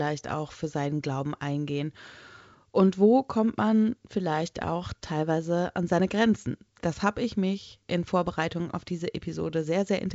vielleicht auch für seinen Glauben eingehen? Und wo kommt man vielleicht auch teilweise an seine Grenzen? Das habe ich mich in Vorbereitung auf diese Episode sehr, sehr